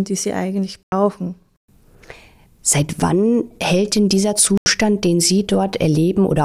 die sie eigentlich brauchen. Seit wann hält denn dieser Zustand, den Sie dort erleben oder